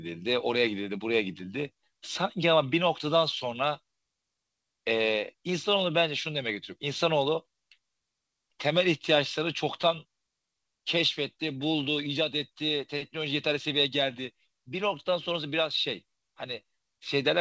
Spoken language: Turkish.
edildi. Oraya gidildi, buraya gidildi. Sanki ama bir noktadan sonra e, insanoğlu bence şunu demeye getiriyor. İnsanoğlu temel ihtiyaçları çoktan keşfetti, buldu, icat etti, teknoloji yeterli seviyeye geldi. Bir noktadan sonrası biraz şey, hani şey derler